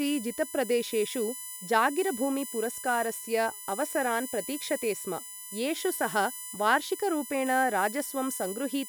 जितप्रदेशेषु जागीरभूमिपुरस्कारस्य अवसरान् प्रतीक्षते स्म, येषु सः वार्षिकरूपेण राजस्वं सङ्ग्गृहीतुं